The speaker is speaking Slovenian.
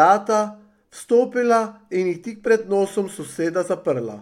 vrata, vstopila in jih tik pred nosom soseda zaprla.